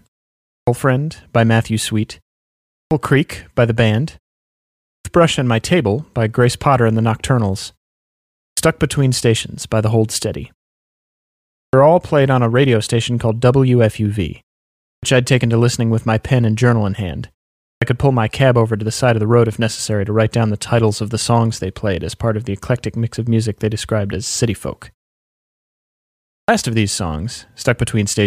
Girlfriend by Matthew Sweet, Cripple Creek by the band, Toothbrush and My Table by Grace Potter and the Nocturnals, Stuck Between Stations by the Hold Steady. were all played on a radio station called WFUV, which I'd taken to listening with my pen and journal in hand, so I could pull my cab over to the side of the road if necessary to write down the titles of the songs they played as part of the eclectic mix of music they described as city folk. last of these songs, stuck between